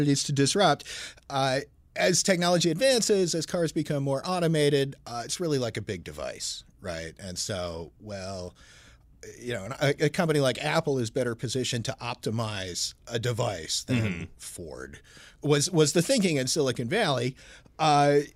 to disrupt. Uh, as technology advances, as cars become more automated, uh, it's really like a big device, right? And so, well, you know, a, a, company like Apple is better positioned to optimize a device than mm-hmm. Ford was was the thinking in Silicon Valley. Uh,